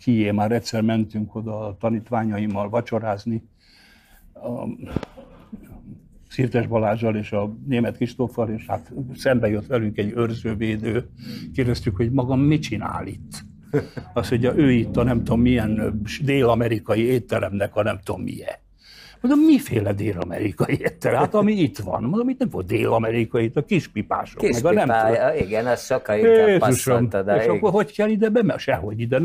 kié, már egyszer mentünk oda a tanítványaimmal vacsorázni, a Szirtes Balázsjal és a német Kristóffal, és hát szembe jött velünk egy őrzővédő. Kérdeztük, hogy maga mit csinál itt? Azt mondja, ő itt a nem tudom milyen dél-amerikai étteremnek a nem tudom milyen. Mondom, miféle dél-amerikai étel? Hát ami itt van. Mondom, itt nem volt dél-amerikai, itt a pipások. Kis meg a nem tudom. igen, ez sokkal inkább passzolta, de És akkor hogy kell ide be? Sehogy ide